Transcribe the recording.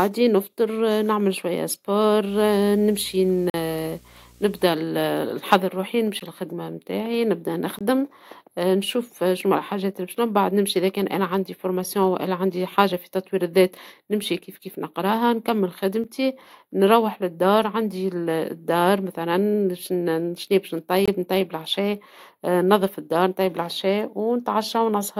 نفطر نعمل شوية رياضة نمشي نبدى نحضر روحي نمشي للخدمة نتاعي نبدى نخدم ، نشوف حاجات شنوا هي ، من بعد نمشي اذا كان عندي تدريب والا عندي حاجة في التطوير الذاتي ، نمشي كيف كيف نقراها ، نكمل من خدمتي نروح للدار ، عندي الدار مثلا باش نشري باش نطيب نطيب لعشا نظف الدار ونتعشى ونسهر